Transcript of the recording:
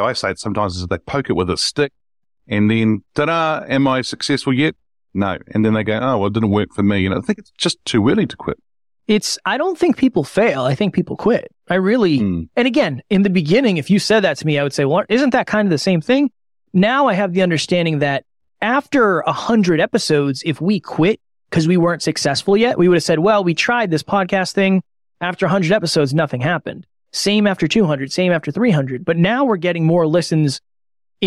I say it sometimes is they poke it with a stick and then, ta da, am I successful yet? No. And then they go, oh, well, it didn't work for me. And I think it's just too early to quit it's I don't think people fail. I think people quit. I really mm. and again, in the beginning, if you said that to me, I would say, well, isn't that kind of the same thing? Now I have the understanding that after a hundred episodes, if we quit because we weren't successful yet, we would have said, well, we tried this podcast thing. After 100 episodes, nothing happened. Same after 200, same after 300. But now we're getting more listens in